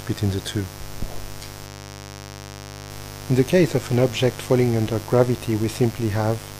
between the two. In the case of an object falling under gravity, we simply have